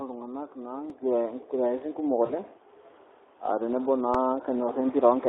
na inkiguraritin kumok oleng aa tenebo naa kenyorr empira